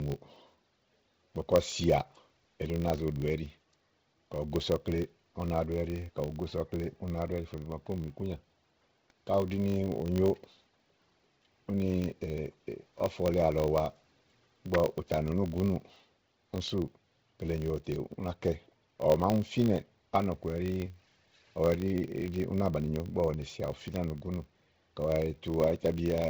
Kayi ù ɖi ni ùnyo úni ɔ̀fɔ le àlɔ wa, kele nyòo ígbɔ ù tà nù núùgúnù ètè ú náá kɛ. Ɔwɛ nàa ɖèe sià, ɔwɛ ú náa za bàni nyo ígbɔ ú na mù ánùgúnu sú. Ígbɔ ɔwɛ née sià, ù finɛ ánùgùnù. Kàyi à tu àyitabi